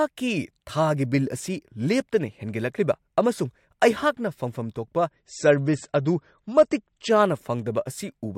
ꯑꯩꯍꯥꯛꯀꯤ ꯊꯥꯒꯤ ꯕꯤꯜ ꯑꯁꯤ ꯂꯦꯞꯇꯅ ꯍꯦꯟꯒꯠꯂꯛꯂꯤꯕ ꯑꯃꯁꯨꯡ ꯑꯩꯍꯥꯛꯅ ꯐꯪꯐꯝ ꯊꯣꯛꯄ ꯁꯔꯕꯤꯁ ꯑꯗꯨ ꯃꯇꯤꯛ ꯆꯥꯅ ꯐꯪꯗꯕ ꯑꯁꯤ